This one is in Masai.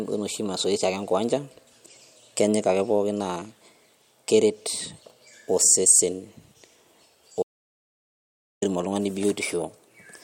wenoshi masoesi ake enkiwanja kenyika ake pookin naa keret osesen netum oltung'ani biotisho